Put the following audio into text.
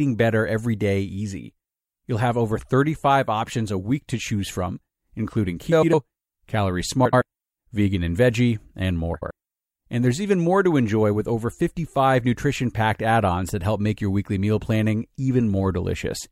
eating better every day easy. You'll have over 35 options a week to choose from, including keto, calorie smart, vegan and veggie, and more. And there's even more to enjoy with over 55 nutrition packed add ons that help make your weekly meal planning even more delicious.